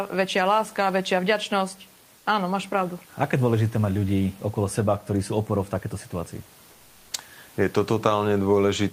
väčšia láska, väčšia vďačnosť. Áno, máš pravdu. Aké dôležité mať ľudí okolo seba, ktorí sú oporov v takéto situácii? Je to totálne dôležité.